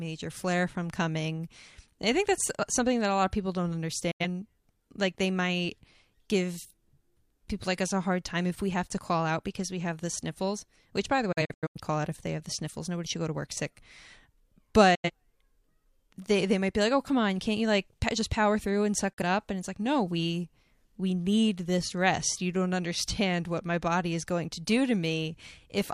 major flare from coming i think that's uh, something that a lot of people don't understand like they might give people like us a hard time if we have to call out because we have the sniffles, which, by the way, everyone should call out if they have the sniffles. Nobody should go to work sick. But they, they might be like, oh, come on, can't you like just power through and suck up? And it's like, no, we we need this rest. You don't understand what my body is going to do to me if